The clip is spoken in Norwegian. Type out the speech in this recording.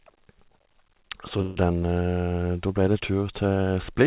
Så den da ble det tur til